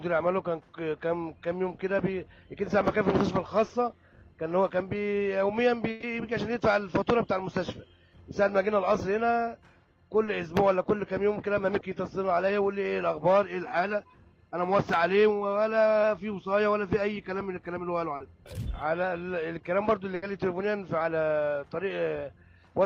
مدير اعماله كان كام كام يوم كده بي... كده ساعه ما كان في المستشفى الخاصه كان هو كان بي يوميا بيجي عشان يدفع الفاتوره بتاع المستشفى ساعه ما جينا القصر هنا كل اسبوع ولا كل كام يوم كده ما ميكي يتصل عليا ويقول لي ايه الاخبار ايه الحاله انا موسع عليه ولا في وصايه ولا في اي كلام من الكلام اللي هو قاله على على الكلام برضو اللي جالي تليفونيا على طريق آه،